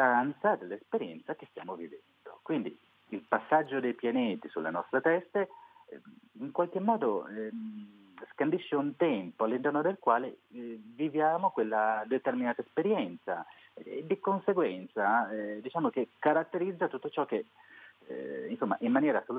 sostanza, dell'esperienza che stiamo vivendo passaggio. Quindi il passaggio dei pianeti sulle nostre teste eh, in qualche modo eh, scandisce un tempo all'interno del quale eh, viviamo quella determinata esperienza e di conseguenza eh, diciamo che caratterizza tutto ciò che eh, insomma, in maniera